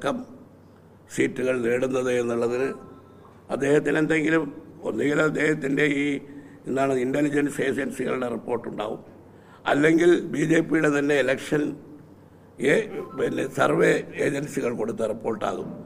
സീറ്റുകൾ നേടുന്നത് എന്നുള്ളതിന് അദ്ദേഹത്തിന് എന്തെങ്കിലും ഒന്നുകിൽ അദ്ദേഹത്തിൻ്റെ ഈ എന്താണ് ഇൻ്റലിജൻസ് ഏജൻസികളുടെ റിപ്പോർട്ടുണ്ടാവും അല്ലെങ്കിൽ ബി ജെ പിയുടെ തന്നെ ഇലക്ഷൻ പിന്നെ സർവേ ഏജൻസികൾ കൊടുത്ത റിപ്പോർട്ടാകും